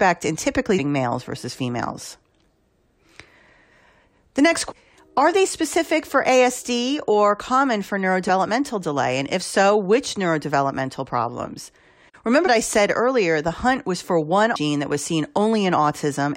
in typically males versus females. The next are they specific for ASD or common for neurodevelopmental delay? And if so, which neurodevelopmental problems? Remember I said earlier the hunt was for one gene that was seen only in autism